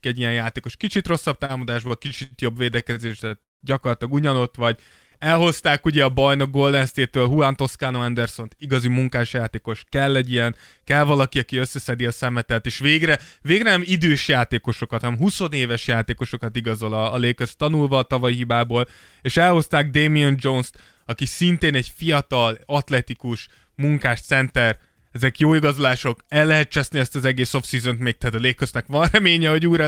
egy ilyen játékos. Kicsit rosszabb támadásban, kicsit jobb védekezés, tehát gyakorlatilag ugyanott vagy, Elhozták ugye a bajnok Golden State-től Juan Toscano anderson igazi munkás játékos, kell egy ilyen, kell valaki, aki összeszedi a szemetet, és végre, végre nem idős játékosokat, hanem 20 éves játékosokat igazol a, a Lakers tanulva a tavalyi hibából, és elhozták Damian Jones-t, aki szintén egy fiatal, atletikus, munkás center, ezek jó igazolások, el lehet cseszni ezt az egész off még, tehát a légköznek van reménye, hogy újra